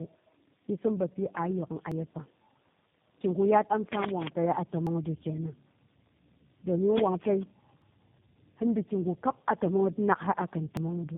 yissin bapyi aa yok'ung a yepang. kigu yaat am saam wangpəiya a təmongngətru kenang. Domin wang pəi him bi kigu kəb a təmongngət naa'ha akin təmongngətru.